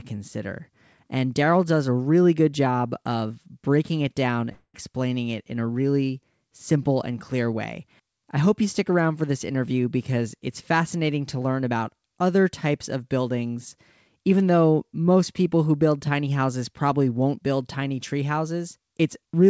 consider? And Daryl does a really good job of breaking it down explaining it in a really simple and clear way. I hope you stick around for this interview because it's fascinating to learn about other types of buildings. Even though most people who build tiny houses probably won't build tiny tree houses, it's really